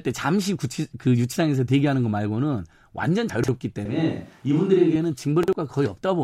때 잠시 구치, 그 유치장에서 대기하는 거 말고는 완전 자유롭기 때문에 이분들에게는 징벌 효과가 거의 없다